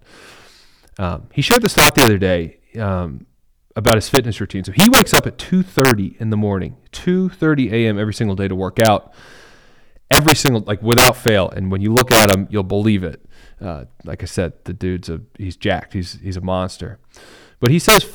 Um, he shared this thought the other day um, about his fitness routine. So he wakes up at 2:30 in the morning, 2:30 a.m. every single day to work out, every single like without fail. And when you look at him, you'll believe it. Uh, like I said, the dude's a he's jacked. He's he's a monster. But he says